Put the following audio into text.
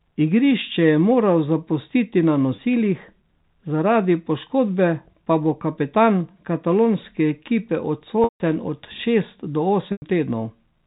Igrišče je moral zapustiti na nosilih, zaradi poškodbe pa bo kapetan katalonske ekipe odsoten od šest do osem tednov.